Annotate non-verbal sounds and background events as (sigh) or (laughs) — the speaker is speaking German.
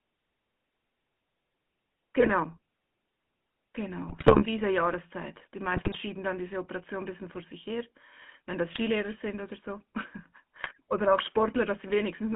Genau. Genau, so um diese Jahreszeit. Die meisten schieben dann diese Operation ein bisschen vor sich her, wenn das Skilehrer sind oder so. (laughs) Oder auch Sportler, dass sie wenigstens